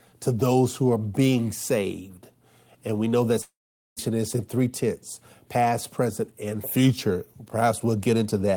to those who are being saved. And we know that salvation is in three tenths past, present, and future. Perhaps we'll get into that.